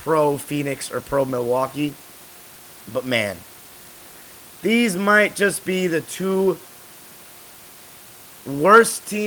pro Phoenix or pro Milwaukee, but man, these might just be the two worst